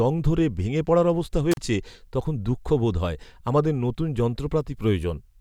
জং ধরে ভেঙে পড়ার অবস্থা হয়েছে, তখন দুঃখ বোধ হয়। আমাদের নতুন যন্ত্রপাতি প্রয়োজন।